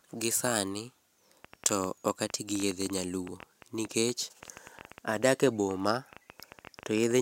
gisani to ok ati giyedhe nyaluo. Nikech adak e boma to yedhe